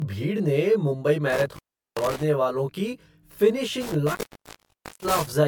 भीड़ ने मुंबई वालों की फ़िनिशिंग अफ़ज़ाई